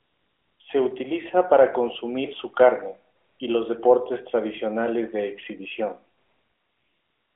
Se utiliza para consumir su carne, y los deportes tradicionales de exhibición.